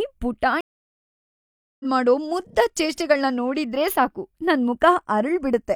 ಈ ಪುಟಾಣಿ ನಾಯಿಮರಿಗಳ್ಮಾಡೋ ಮುದ್ದಾದ್ ಚೇಷ್ಟೆಗಳ್ನ ನೋಡಿದ್ರೇ ಸಾಕು, ನನ್‌ ಮುಖ ಅರಳ್‌ಬಿಡುತ್ತೆ.